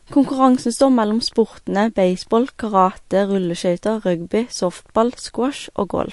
Konkurransen står mellom sportene baseball, karate, rulleskøyter, rugby, softball, squash og golf.